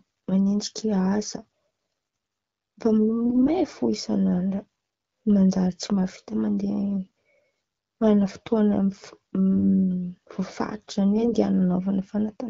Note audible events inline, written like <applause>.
man̈enjiky asa, efa milomolomay fo isan'andra manjary tsy mavita mandeha man̈ana fotoan̈a <hesitation> voafaritra zan̈y oe andehana ananaovan̈a